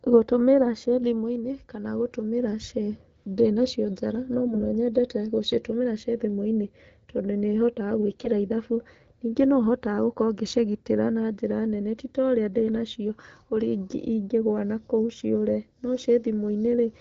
Gũtũmĩra ciĩ thimũ-inĩ, kana gũtũmĩra ciĩ, ndĩnacio njara, no mũno nyendete gũcitũmĩra ciĩ thimũ-inĩ, tondũ nĩ hotaga gwĩkĩra ithabu, nyingĩ no hotaga gũkorwo ngĩcĩgitĩra na njĩra nene, ti torĩa ndĩnacio ũrĩa ingĩgwa na kũu ciũre, no cithimũinĩ rĩ,